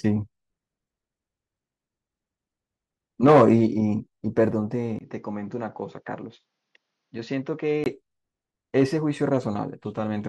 sí. No, y, y, y perdón, te, te comento una cosa, Carlos. Yo siento que ese juicio es razonable, totalmente